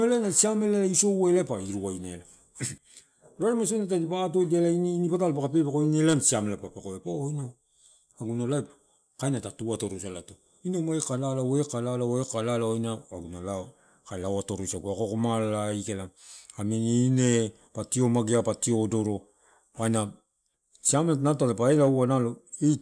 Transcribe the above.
auna siamela isovai elae pa iru waina eu raremaisodina tadipa ato rodiaela ine elae na siam paka pekeko paua inau aguna laip kaina ta tu atorosalato, inau ekaka lalaoa, enkaka lalaoa, ina aguna laip kae lauatoroisagu ako akomala aika nani ine patio, odoro kaina siaru tadapa aloa aloa,